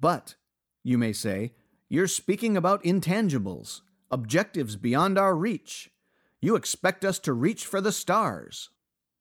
But, you may say, you're speaking about intangibles, objectives beyond our reach. You expect us to reach for the stars.